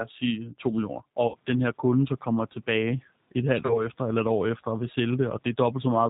os sige, 2 millioner, og den her kunde så kommer tilbage et halvt efter eller et år efter og vil sælge det, og det er dobbelt så meget